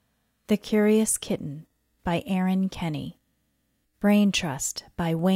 The Curious Kitten by Aaron Kenny, Brain Trust by Wayne